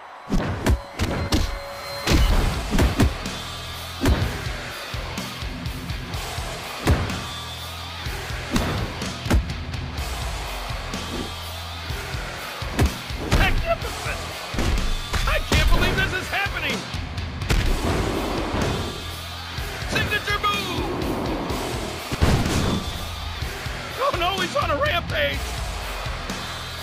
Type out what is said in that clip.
he's on a rampage!